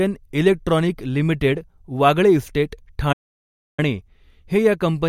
electronic limited Wagle estate, Thane हे या